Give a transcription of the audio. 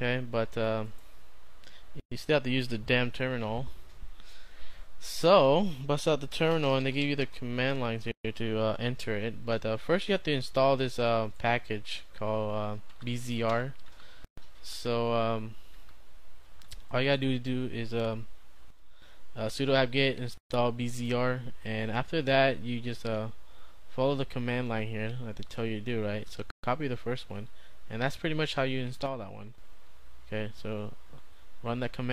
okay but um, you still have to use the damn terminal. So, bust out the terminal and they give you the command lines here to uh, enter it. But uh, first you have to install this uh, package called uh, BZR. So, um, all you gotta do, do is um, uh, sudo apt-get install BZR. And after that, you just uh, follow the command line here I have to tell you to do, right? So copy the first one. And that's pretty much how you install that one. Okay, so run that command